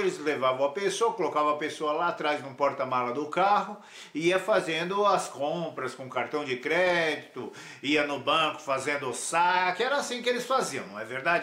eles levavam a pessoa, colocavam a pessoa lá atrás no porta-mala do carro, ia fazendo as compras com cartão de crédito, ia no banco fazendo o saque, era assim que eles faziam, não é verdade?